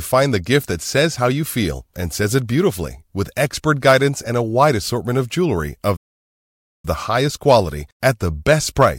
find the gift that says how you feel and says it beautifully with expert guidance and a wide assortment of jewelry of the highest quality at the best price.